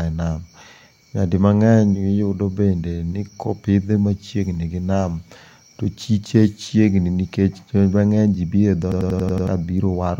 e nam nya di mangeny be iyudo bende ni ka opidhe machiegni gi nam to chiche chiegni nikech ji mang'eny biro e dho ka biro waro